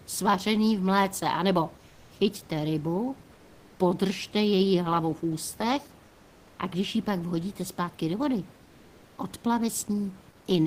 svařený v mléce, anebo chyťte rybu, podržte její hlavu v ústech a když ji pak vhodíte zpátky do vody, odplave s ní i